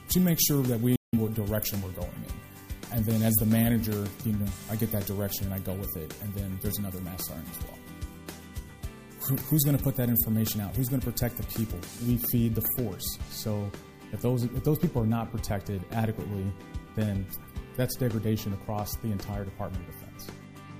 she makes sure that we what direction we're going in. And then as the manager, you know, I get that direction and I go with it. And then there's another mass sergeant as well. who's going to put that information out? Who's going to protect the people? We feed the force. So if those if those people are not protected adequately, then that's degradation across the entire Department of Defense.